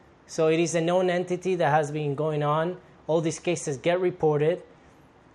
So it is a known entity that has been going on. All these cases get reported,